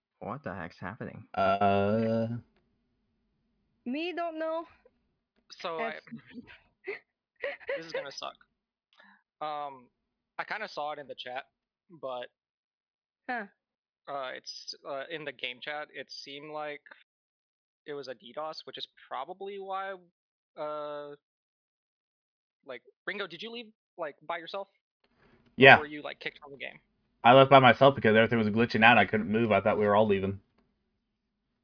What the heck's happening? Uh me don't know. So I, this is gonna suck. Um I kinda saw it in the chat, but huh. uh it's uh, in the game chat it seemed like it was a DDoS, which is probably why uh like Ringo, did you leave like by yourself yeah. were you like kicked from the game? I left by myself because everything was glitching out. I couldn't move. I thought we were all leaving.